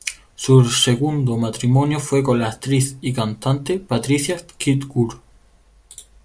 Su segundo matrimonio fue con la actriz y cantante Patricia Kirkwood.